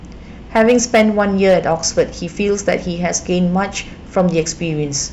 having spent one year at Oxford he feels that he has gained much from the experience